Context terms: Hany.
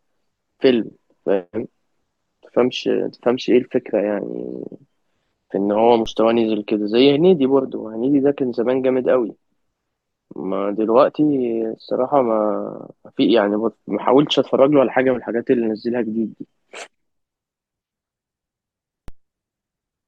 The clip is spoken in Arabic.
فيلم فاهم تفهمش تفهمش إيه الفكرة يعني في إن هو مستواه نزل كده زي هنيدي برضه هنيدي ده كان زمان جامد أوي ما دلوقتي الصراحة ما ما في يعني بص ما حاولتش اتفرج له على حاجة من الحاجات اللي نزلها جديد دي